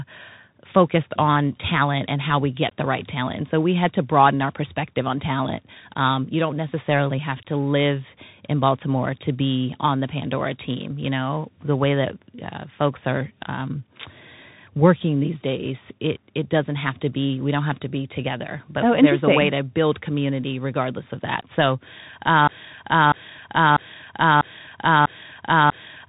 focused on talent and how we get the right talent. And so we had to broaden our perspective on talent. Um, you don't necessarily have to live in Baltimore to be on the Pandora team. You know, the way that uh, folks are. Um, working these days, it it doesn't have to be we don't have to be together, but oh, there's a way to build community regardless of that. So, um,